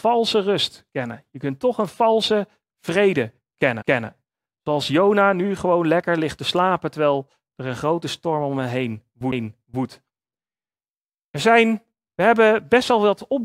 valse rust kennen. Je kunt toch een valse vrede kennen. Zoals Jona nu gewoon lekker ligt te slapen terwijl er een grote storm om hem heen woedt. Er zijn, we hebben best wel wat